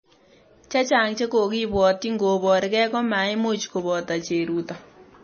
Chechang chekokibwotchin koborgei komaimuch koboto cheruto